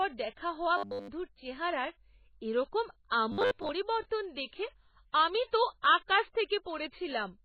পর দেখা হওয়া বন্ধুর চেহারার এরকম আমূল পরিবর্তন দেখে আমি তো আকাশ থেকে পড়েছিলাম!